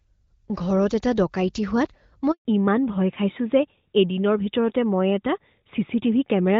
ঘৰত এটা ডকাইতি হোৱাত ইমান ভয় খাইছোঁ যে এদিনৰ ভিতৰতে মই এটা C C T V camera